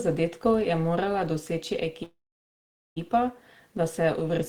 zadetkov je morala doseči ekipa, da se je